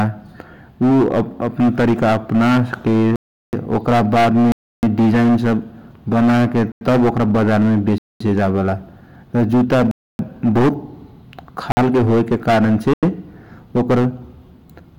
के ओकरा बदमे डिजाइन सब बनाके तब ओकरा बजार मे बेचे जाला आ जुत् बहुत प्रकारको होवेला जुताके